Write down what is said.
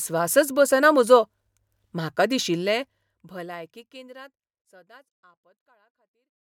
विस्वासच बसना म्हजो. म्हाका दिशिल्लें भलायकी केंद्रांत सदांच आपतकाळाखातीर